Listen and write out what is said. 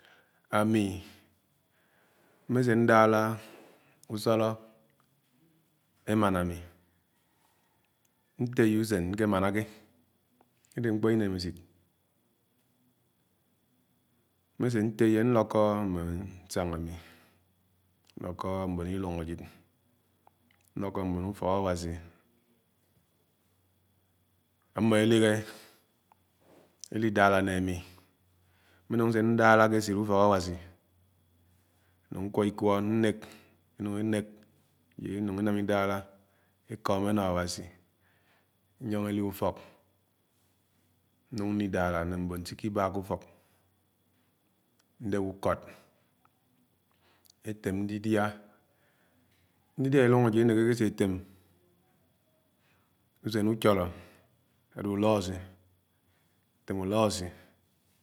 àmì mmẽ séndálá ùchọlọ, emàná anai ntéyé ùsèn nkẽ manáké adé mkpọ inémésit. Mmese nteye ñlọkọ mbón ñsañg ámi, ñlọkọ mbón ilúng àjid, ñlọkọ mbón ùfọkAwási àmó èlihẽ èlidálá né ámi. Mmẽ núng nse ndálá ke echid ùfọkAwási núng nkwọ ikwọ nnek núng nnék ajid inúng inam idálá ekóm enó Awásí ènyọñọ, eli ùfọk núng ñlidálá, né mbọn sikibá kú-ùfọk ndep ùkoõd ètém ndidíá ilúng, ajid énékéké esé étém usen ùchõlọ adẽ ùlóasii. Etém uloasii